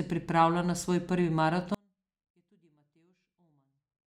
pripravlja na svoj prvi maraton,